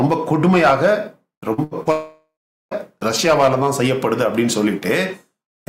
ரொம்ப கொடுமையாக ரொம்ப ரஷ்யாவால் தான் செய்யப்படுது அப்படின்னு சொல்லிட்டு